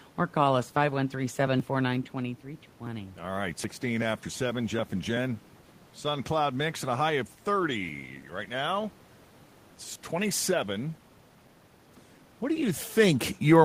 or call us 513 749 2320. All right, 16 after 7, Jeff and Jen. Sun cloud mix and a high of 30. Right now, it's 27. What do you think your